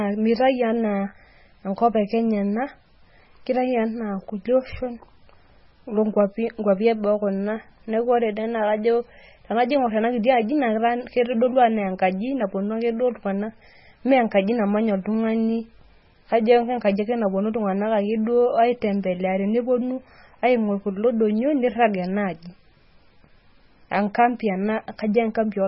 mitayu ena anaa enkop e Kenya ena ,kitayu enaa irkulie oshon loo nkwapi eboo kuna . niaku ore ena naa kajo tenaijo aingor enakiti aji kitodolu anaa enkaji napuonu ake duo iltunganak . mme enkaji namanya oltungani ,kajo ake enkaji napuonu iltunganak aitembelea tenepuonu aingor kulo donyio nirag enaa aji. enkampi ena kajo enkampi